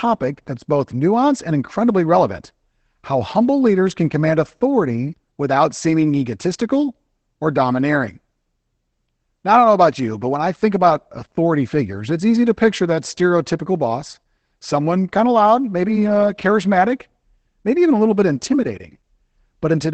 topic that's both nuanced and incredibly relevant how humble leaders can command authority without seeming egotistical or domineering. Now, I don't know about you, but when I think about authority figures, it's easy to picture that stereotypical boss, someone kind of loud, maybe uh, charismatic maybe even a little bit intimidating. But in